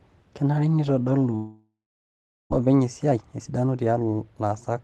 Kenare neitodolu lopeny esiai esidano tialo laisiyiak